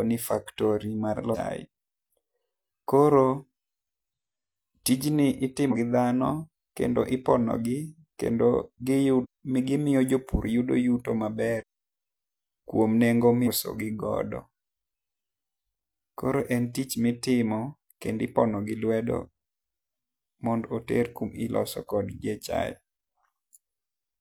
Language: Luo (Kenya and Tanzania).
ni factory mar chai. Koro tijni itimo gi dhano kendo ipono gi kendo gi yudo ni gi miyo jopur yuto ma ber kuom nengo mi iuso gi godo. Koro en tich mi itimo kendo ipono gi lwedo mondo oter kuma iloso kod gi e chai.